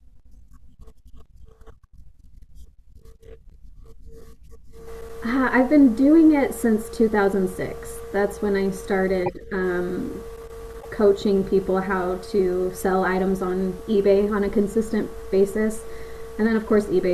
Uh, I've been doing it since 2006. That's when I started um, coaching people how to sell items on eBay on a consistent basis. And then, of course, eBay's